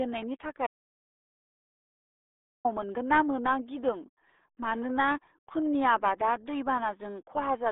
जागायजेन्नायनि थाखाय मोनगोन ना मोना गिदों, मानोना खुननि आबादा दै बानाजों खहा